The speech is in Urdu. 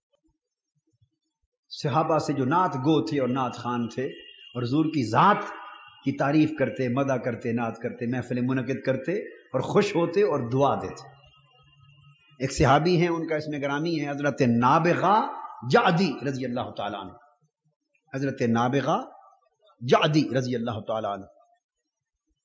صحابہ سے جو نعت گو تھے اور نعت خان تھے اور حضور کی ذات کی تعریف کرتے مدا کرتے نعت کرتے محفل منعقد کرتے اور خوش ہوتے اور دعا دیتے ایک صحابی ہیں ان کا اس میں گرامی ہے حضرت نابغا جعدی رضی اللہ تعالیٰ عنہ حضرت نابغا جعدی رضی اللہ تعالیٰ عنہ